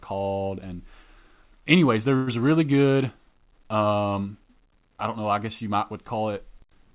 called. And, anyways, there was a really good um, I don't know, I guess you might would call it.